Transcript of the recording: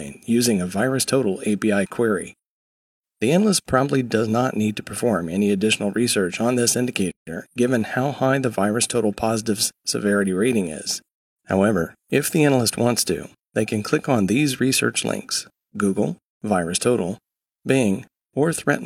using a VirusTotal API query. The analyst probably does not need to perform any additional research on this indicator given how high the VirusTotal positives severity rating is. However, if the analyst wants to, they can click on these research links Google, VirusTotal, Bing, or ThreatMiner